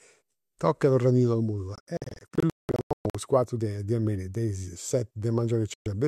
Toca torradinci a domu tua. E fia lompiu a domu a is cuatru de a merì, de is seti de menngianu chi fia